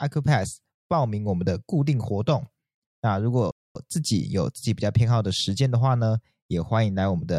c u Pass 报名我们的固定活动。那如果自己有自己比较偏好的时间的话呢，也欢迎来我们的